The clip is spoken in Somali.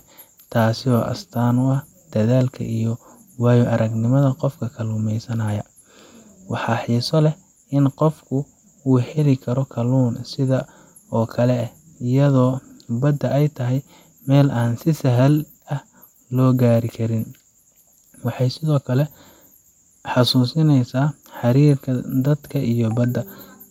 taasoo astaan u ah dadaalka iyo waayo aragnimada qofka kalluumeysanaya. Waxaa xiiso leh in qofka uu heli karo kalluun sidaas oo kale ah, iyadoo badda ay tahay meel aan si sahal ah loo gaari karin. Waxay sidoo kale xusuusinaysaa xiriirka dadka iyo badda,